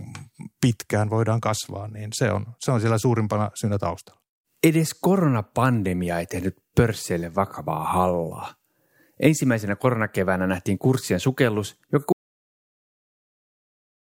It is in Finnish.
pitkään voidaan kasvaa, niin se on, se on siellä suurimpana syynä taustalla. Edes koronapandemia ei tehnyt pörsseille vakavaa hallaa. Ensimmäisenä koronakeväänä nähtiin kurssien sukellus, joka